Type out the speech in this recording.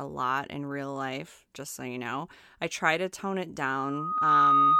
lot in real life, just so you know. I try to tone it down. Um